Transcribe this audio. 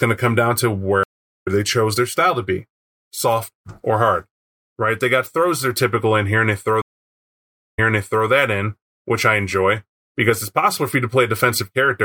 going to come down to where they chose their style to be, soft or hard. Right? They got throws that are typical in here, and they throw that in, which I enjoy because it's possible for you to play a defensive character